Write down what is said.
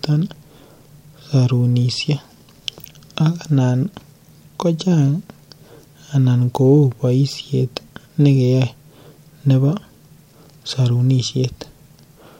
en karonishek anan kochang' anan ko oo boishet noto nekeyoe nebo sorunishet